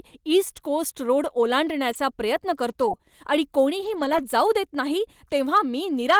east Coast Road ओलांडण्याचा प्रयत्न करतो आणि कोणीही मला जाऊ देत नाही तेव्हा मी निराश